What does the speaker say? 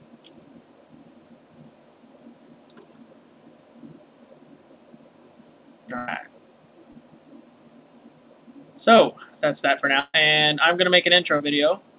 Alright. So, that's that for now, and I'm going to make an intro video,